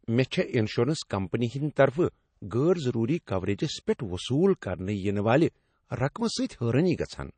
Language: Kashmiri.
مےٚ چھےٚ انشورنس کمپنی ہنٛدۍ طرفہٕ غٲر ضروری کوریجس پیٹھ وصول کرنہٕ ینہٕ والہِ رقمہٕ سۭتۍ حٲرٲنی گژھان۔